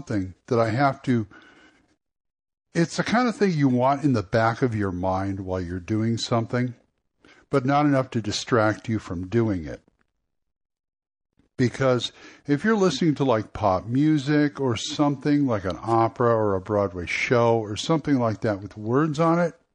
something that I have to. It's the kind of thing you want in the back of your mind while you're doing something, but not enough to distract you from doing it because if you're listening to like pop music or something like an opera or a Broadway show or something like that with words on it,